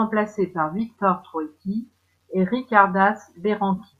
remplacés par Viktor Troicki et Ričardas Berankis.